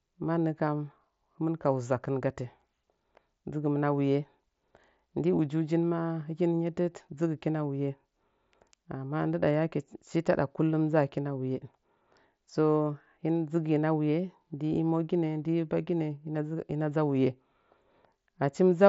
mannə kam hɨmɨn ka wuzakɨn gatə dzɨgɨmɨn a wuye ndi ujiujin mahɨkɨn nyetət dzɨgɨkin a wuye amma ndɨɗa yakechi taɗa kullum dzakɨn a wuye so hine dzɨgeinɗ a wuye ndi moginə ndi baginə hɨna dzɨ a wuyi achi mɨ dzɨ